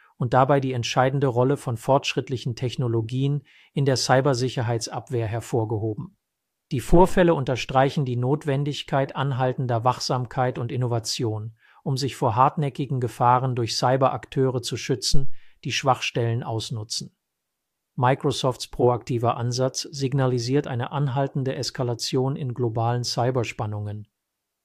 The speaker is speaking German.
und dabei die entscheidende Rolle von fortschrittlichen Technologien in der Cybersicherheitsabwehr hervorgehoben. Die Vorfälle unterstreichen die Notwendigkeit anhaltender Wachsamkeit und Innovation, um sich vor hartnäckigen Gefahren durch Cyberakteure zu schützen, die Schwachstellen ausnutzen Microsofts proaktiver Ansatz signalisiert eine anhaltende Eskalation in globalen Cyberspannungen.